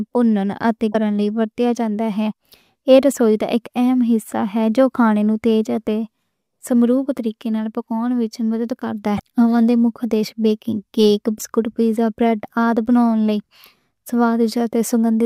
کرنا اتے کرنا لئی ورتیا جاندا اے۔ ایہ رسوئی دا اک اہم حصہ اے۔ اوون دا مقصد کھانے نوں صحیح طریقے نال پکاؤن وچ مدد کرنا اوون دے مکھ ادیش baking, cake, biscuit, pizza, bread آد بناؤن لئی ہن۔ روسٹنگ